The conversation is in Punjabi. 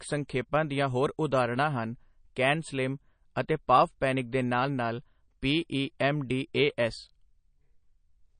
ਸੰਖੇਪਾਂ ਦੀਆਂ ਹੋਰ ਉਦਾਹਰਣਾਂ ਹਨ ਕੈਨ ਸਲਿਮ, ਅਤੇ ਪਾਵਪੈਨਿਕ ਦੇ ਨਾਲ ਨਾਲ ਪੀ.ਈ.ਐੱਮ.ਡੀ.ਏ.ਐੱਸ.।